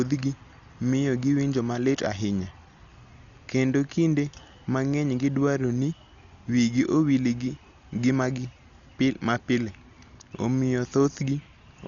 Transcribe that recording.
wuodhgi miyo giwinjo malit ahinya, kendo kinde mang'eny gidwaro ni wigi owil gi ngimagi mapile, omiyo thothgi